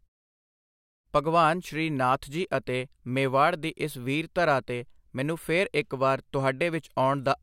ਭਗਵਾਨ ਸ਼੍ਰੀ ਨਾਥਜੀ ਅਤੇ ਮੇਵਾੜ ਦੀ ਇਸ ਵੀਰ ਧਰਾ ਤੇ ਮੈਨੂੰ ਫਿਰ ਇੱਕ ਵਾਰ ਤੁਹਾਡੇ ਵਿੱਚ ਆਉਣ ਦਾ